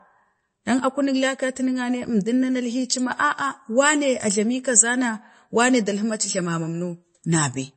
dan a kunək lakatinana nai, əmdan na nalhee ci ma, wane a jlami ka za na, wane da hi ma aci jlamiman no na bee,